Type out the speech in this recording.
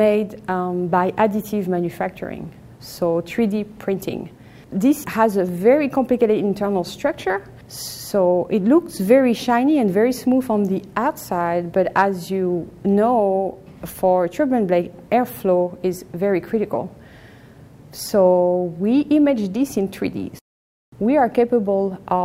made um, by additive manufacturing so 3D printing. This has a very complicated internal structure, so it looks very shiny and very smooth on the outside, but as you know, for turbine blade, airflow is very critical. So we image this in 3D. We are capable